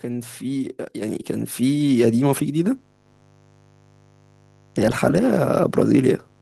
كان في يعني كان في قديمة وفي جديدة هي الحالية برازيليا